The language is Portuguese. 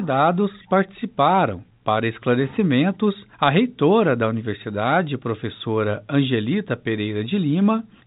convidados participaram para esclarecimentos, a reitora da universidade, professora Angelita Pereira de Lima,